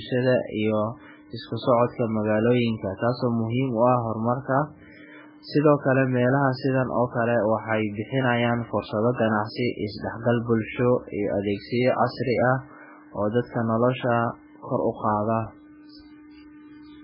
bulshada iyo isku socodka magaalooyinka, taasoo muhiim u ah hormarka. Sidoo kale, meelaha sidan oo kale waxay bixiyaan fursado ganacsi, is-dhexgal bulsho, iyo adeegyo casri ah oo dadka noloshooda kor u qaada. Ma rabtaa in aan tan kuu dhigo cod 60 ilbiriqsi